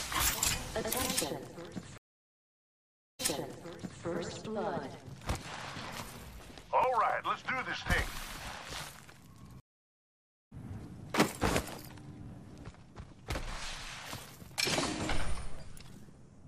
Attention. First blood right, let's do this thing.